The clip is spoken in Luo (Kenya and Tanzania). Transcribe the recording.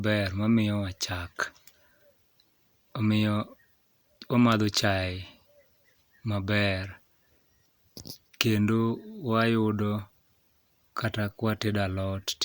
maber mamiyowa chak. Omiyo wamadho chae maber kendo wayudo kata kwatedo alot